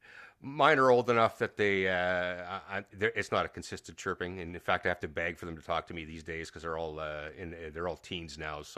Mine are old enough that they, uh, I, they're- it's not a consistent chirping, and in fact, I have to beg for them to talk to me these days because they're all uh, in, they're all teens now. So